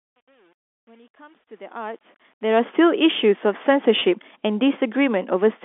today when it comes to the arts there are still issues of censorship and disagreement over state